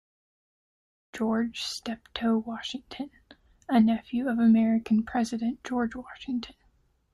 married Major George Steptoe Washington, a nephew of American President George Washington.